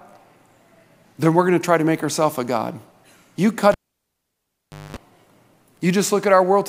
then we're going to try to make ourselves a God. You cut You just look at our world